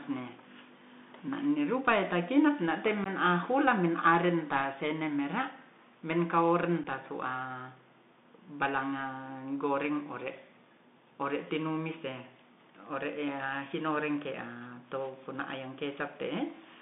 na'nerupaya kinas na'temen a hulamen aren tasemen mera' menkauren tasu'a balanga goreng ore' tinumis'e ore'e hinoreng ke'a tou kuna ayang kecap te'e